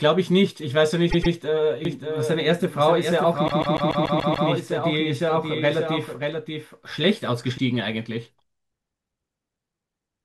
glaube ich nicht. Ich weiß ja nicht, äh, ich, seine erste Frau ist ja auch nicht, die ist ja auch relativ schlecht ausgestiegen eigentlich.